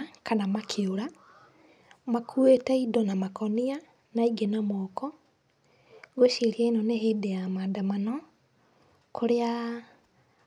kana makĩũra, makuĩte indo na makũnia na ingĩ na moko. Ngwĩciria ĩno nĩ hĩndĩ ya maandamano kũrĩa